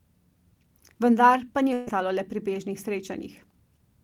Vendar pa ni ostalo le pri bežnih srečanjih.